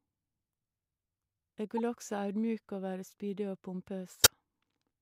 Eg vil også audmjuke og vere spydig og pompøs.